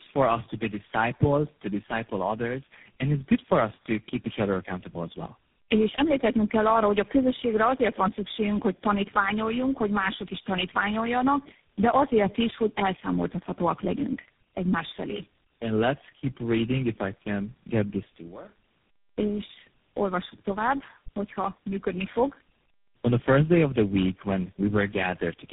for us to be discipled, to disciple others, and it's good for us to keep each other accountable as well. És emlékeznünk kell arra, hogy a közösségre azért van szükségünk, hogy tanítványoljunk, hogy mások is tanítványoljanak, de azért is, hogy elszámoltathatóak legyünk egymás felé and let's keep reading if I can get this to work. És olvassuk tovább, hogyha működni fog. On the first day of the week when we were gathered